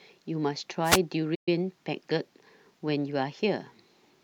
YOU must Try Durian Pengat when YOU Are here